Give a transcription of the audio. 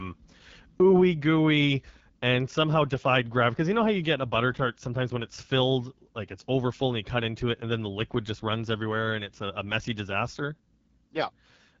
ooey gooey and somehow defied gravity. Because you know how you get a butter tart sometimes when it's filled, like it's over full and you cut into it, and then the liquid just runs everywhere and it's a, a messy disaster? Yeah.